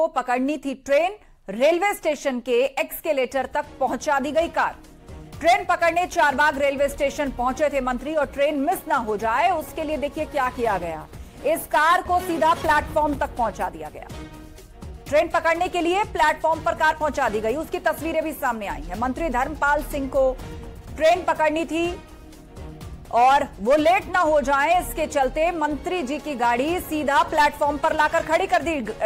को पकड़नी थी ट्रेन रेलवे स्टेशन के एक्सकेलेटर तक पहुंचा दी गई कार ट्रेन पकड़ने चारबाग रेलवे स्टेशन पहुंचे थे मंत्री और ट्रेन मिस ना हो जाए उसके लिए देखिए क्या किया गया इस कार को सीधा प्लेटफॉर्म तक पहुंचा दिया गया ट्रेन पकड़ने के लिए प्लेटफॉर्म पर कार पहुंचा दी गई उसकी तस्वीरें भी सामने आई है मंत्री धर्मपाल सिंह को ट्रेन पकड़नी थी और वो लेट ना हो जाए इसके चलते मंत्री जी की गाड़ी सीधा प्लेटफॉर्म पर लाकर खड़ी कर दी